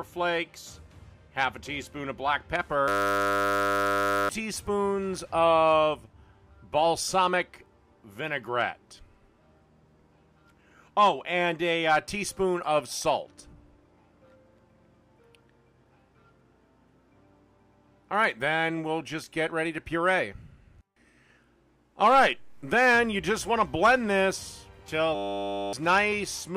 flakes, half a teaspoon of black pepper, teaspoons of balsamic vinaigrette. Oh, and a uh, teaspoon of salt. All right, then we'll just get ready to puree. All right, then you just want to blend this till is nice,